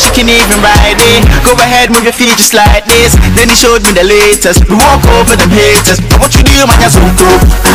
she can even ride it Go ahead, move your feet just like this Then he showed me the latest We walk over them haters And what you do, man, ya zonto,